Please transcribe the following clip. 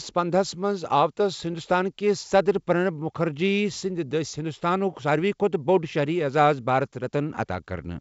پندہَس منٛز آو تس ہندوستان کِس صدر پر٘نب مٗکھرجیَ سنٛدۍ دٔسۍ ہندوستانك ساروی کھوتہٕ بو٘ڈ شہری اعزاز، بھارت رتن عتا كرنہٕ ۔